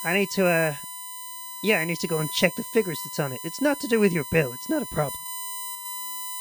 I need to uh, yeah, I need to go and check the figures that's on it. It's not to do with your bill. It's not a problem.